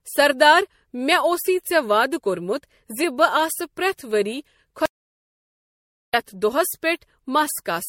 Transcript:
'سردار، مےٚ اوسُے ژےٚ وعدٕ کوٚرمُت زِ بہٕ آسہٕ پرٛٮ۪تھ ؤری یَتھ دۄہس پٮ۪ٹھ مَس کاسان۔